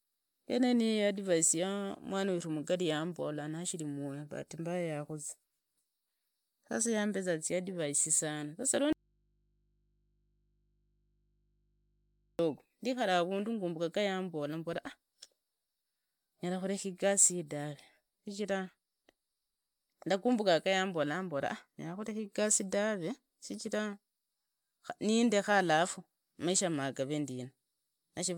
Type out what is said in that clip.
Yeneyo ndo advice ya mwana weru mugari yambola mashiri moyo bahati mbaya yakhuza, sasa yambezanga ziadvice sana, sasa kidogo ndikhala avundu gumbuka gayambola ngumbuka nyalakhureka igasi iyi tawe shichira ndakumbaka gayambola nyala khureka igasi ryi tawe shichira nindekha maisha gamagaree ndina nee